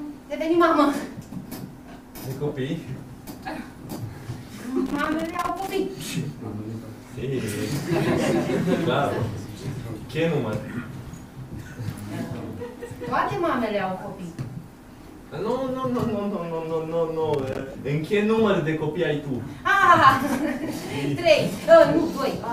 deveni mamă. De copii? Mamele au copii. Ei, clar. Ce număr? Toate mamele au copii. Nu, nu, nu, nu, nu, nu, nu, nu, nu. În ce număr de copii ai tu? Ah, trei. Uh, nu, doi.